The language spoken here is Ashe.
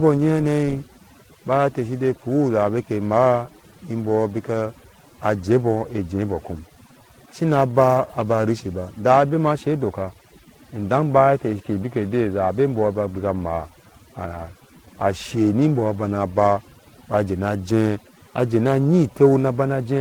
nye hane buya ete shije kpu zabe ke ma mbɔɔ bika jebɔɔ ejebɔɔ kom shina ba aba rishiba nda ɛbema se doka idan ubaya ete ke bike zabe mbɔɔ keje mma ashe ni mbɔɔ bana ba ba jena je aba ŋyi iteuna bana aje